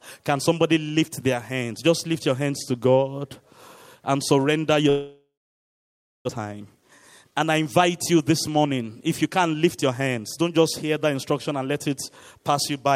can somebody lift their hands? Just lift your hands to God and surrender yourself time. And I invite you this morning, if you can't lift your hands, don't just hear that instruction and let it pass you by